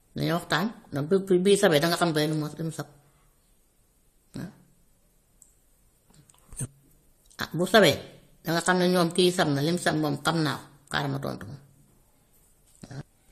nañu waxtaan, na fu fu bii sabee danga xam bee lu mu wax lu mu sab waa. Ah bu sabee danga xam ne ñoom kii sab na li mu sab moom xam naa ko xaaral ma tontu ko waa.